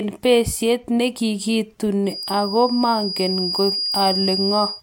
besiet ne kikituni, aku mangen ale ng'o